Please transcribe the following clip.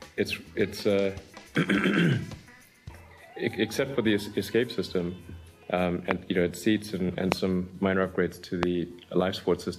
it's, it's uh, except for the escape system, um, and you know, its seats and, and some minor upgrades to the life support